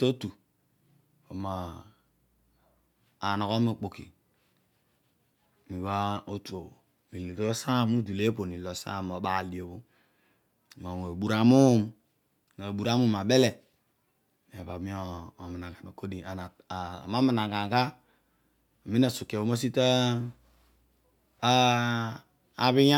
totu pami nanegho mokpoki mabha otu bho milo to asaam adule opo milo osaam no baal dio bho pami oghi obara amuum ami nabura muum abele den pami omaghanan ogi ami namaghanan gha mamen asokie bho nasi ta abhenya